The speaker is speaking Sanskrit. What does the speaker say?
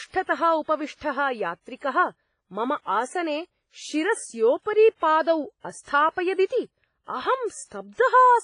पृष्ठतः उपविष्टः यात्रिकः मम आसने शिरस्योपरि पादौ अस्थापयदिति अहं स्तब्धः आसम्।